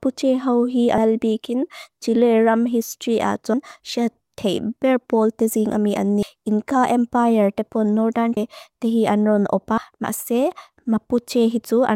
Mapuche hau hi anlal bikin txile ram history a. Txuan se teber pol te zing ami ani Inka Empire te pon Nordan te hi anron opa. Mase Mapuche hi tsu